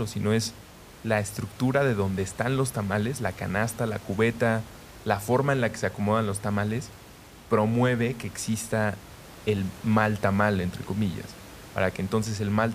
sino es la estructura de donde están los tamales, la canasta, la cubeta, la forma en la que se acomodan los tamales, promueve que exista el mal tamal, entre comillas, para que entonces el mal